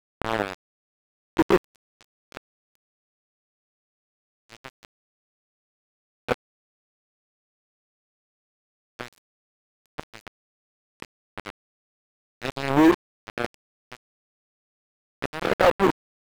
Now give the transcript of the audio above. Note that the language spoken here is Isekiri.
ara a ke tse dede fene fene a kaa ja a ka kpa arararun a ka gun ara eyi ee tse urun ti a gin di une we tse oo une we ile ewo ni urun eren we okoja oyibo ee ne ewo ni urun eren we gbere esi ti o mu une we tsi we ee gin were ene we di ene ka gin taeri gen ene lati ka wo oye ira